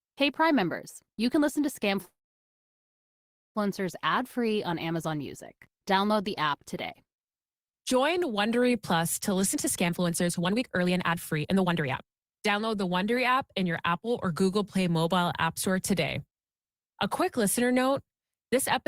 Hey, Prime members, you can listen to Scamfluencers ad free on Amazon Music. Download the app today. Join Wondery Plus to listen to Scamfluencers one week early and ad free in the Wondery app. Download the Wondery app in your Apple or Google Play mobile app store today. A quick listener note this